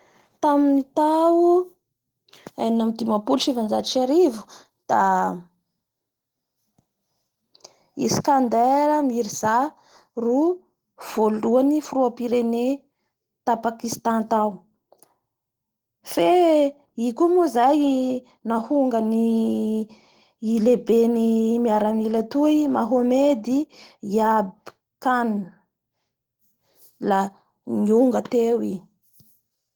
Tamin'ny tao enina ambin'ny dimapolo sy sivanjato sy arivo da i Scandaire Mirsa ro volohany filoampireny ta pankistant tao fe i koa moa zay nahongany lehibe mialamila toy Mahomedy Iabcanne la nihonga teo i.